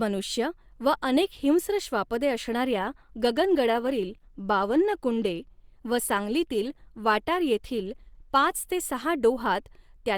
निर्मनुष्य व अनेक हिंस्त्र श्वापदे असणाऱ्या गगनगडावरील बावन्न कु़न्डे व सांगलीतील वाटार येथील पाच ते सहा डोहांत